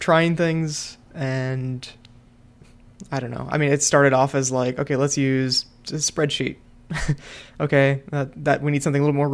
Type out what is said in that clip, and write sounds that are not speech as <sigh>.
trying things and i don't know i mean it started off as like okay let's use a spreadsheet <laughs> okay, that, uh, that we need something a little more